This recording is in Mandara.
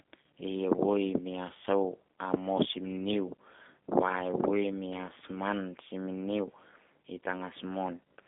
evoi mi asou a mo sim niu va evoi mi ass man sim niu i tangas mon